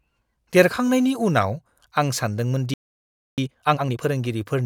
देरखांनायनि उनाव, आं सानदोंमोन दि आं आंनि फोरोंगिरिफोरनि